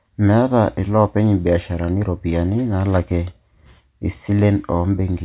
Meeta iloopeny' imbiashaarani iropiyiani naalakie isilen oo mbenkii